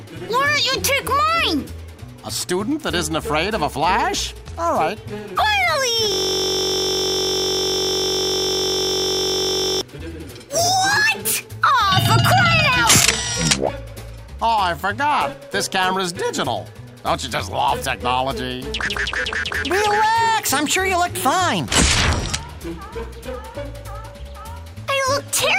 why don't you take mine? A student that isn't afraid of a flash? All right. Finally! What? Oh, for crying out! Oh, I forgot. This camera's digital. Don't you just love technology? Relax, I'm sure you look fine. I look